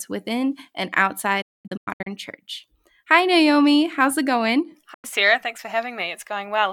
within and outside of the modern church. Hi, Naomi. How's it going? Sarah. Thanks for having me. It's going well.